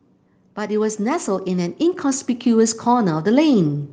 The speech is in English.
but it was nestled in an inconspicuous corner of the lane